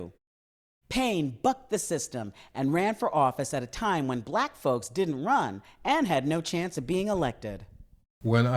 Payne bucked the system and ran for office at a time when black folks didn't run and had no chance of being elected. When